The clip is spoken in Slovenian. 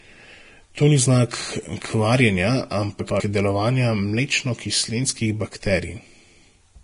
To ni znak kvarjenja, ampak delovanja mlečnokislinskih bakterij.